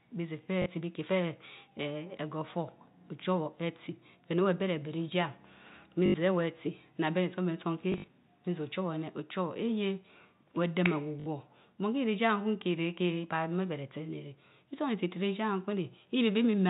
bii zeh feh etsi bii heh feh ee ugorfor, ochuowor etsi feh neh weh beh reh bereh ijieyun miin zeh wewh etsi. naan benson benson keh min zeh ochowor eneh, ochowor eeyeh! weh deme gwugwo. bonki ireh ijie yen kun keh ireh keh baa nim ebereh etso niii, neh neh eneh. itson rite rite ireh ijieyen kun neh ibeh bii mii